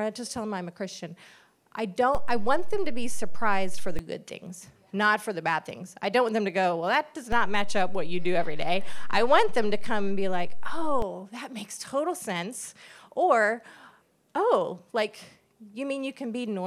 I just tell them I'm a Christian, I don't I want them to be surprised for the good things, not for the bad things. I don't want them to go, "Well, that does not match up what you do every day." I want them to come and be like, "Oh, that makes total sense." Or, "Oh, like you mean you can be